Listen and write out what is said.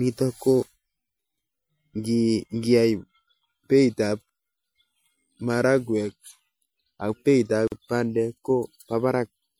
Nitok ko um ngiyai beitab maragwek ak beitab bandek, kobo barak